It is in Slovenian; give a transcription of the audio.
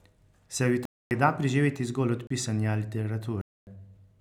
Se v Italiji da preživeti zgolj od pisanja literature?